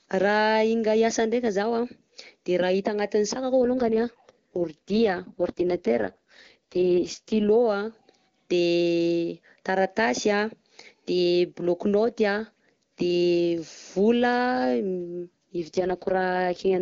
Raha hinga hiasa ndraika zaho a, de raha hita agnatin'ny sakako alongany a, de ordi a ordinateure, de stylo a, de taratasy a, de bloc note a, de vola a ividianako raha akeny